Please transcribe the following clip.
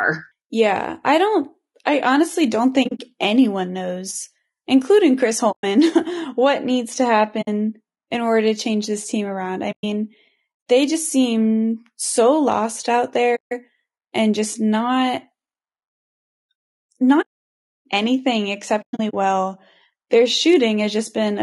R. Yeah, I don't, I honestly don't think anyone knows, including Chris Holtmann, what needs to happen in order to change this team around. I mean, they just seem so lost out there and just not not anything exceptionally well their shooting has just been